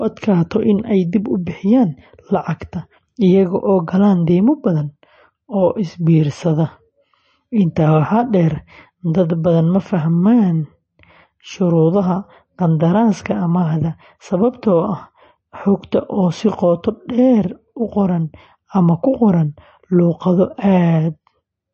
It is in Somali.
adkaato inay dib u bixiyaan lacagta, iyaga oo gala deyma badan oo is biirsata. Intaa waxaa dheer, dad badan ma fahmaan shuruudaha qandaraaska amaahda sababtoo ah xogta oo si qoto dheer u qoran ama ku qoran luqado